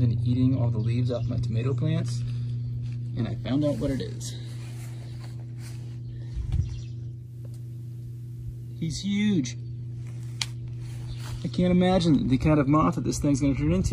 been eating all the leaves off my tomato plants, and I found out what it is. He's huge. I can't imagine the kind of moth that this thing's gonna turn into.